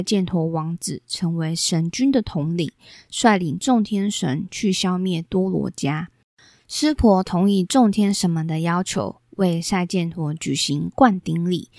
剑陀王子成为神君的统领，率领众天神去消灭多罗迦。师婆同意众天神们的要求，为赛剑陀举行冠顶礼，